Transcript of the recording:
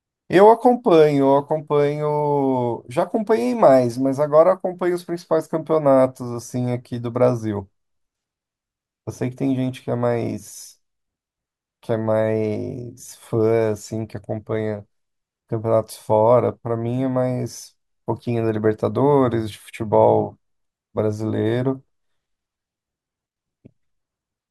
Eu acompanho, eu acompanho. Já acompanhei mais, mas agora acompanho os principais campeonatos assim aqui do Brasil. Eu sei que tem gente que é mais que é mais fã assim, que acompanha campeonatos fora. Para mim é mais um pouquinho da Libertadores, de futebol brasileiro.